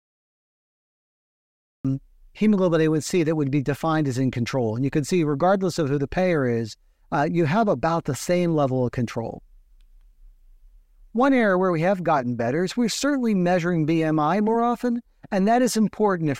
um, hemoglobin A1C that would be defined as in control. And you can see, regardless of who the payer is, uh, you have about the same level of control. One area where we have gotten better is we're certainly measuring BMI more often, and that is important if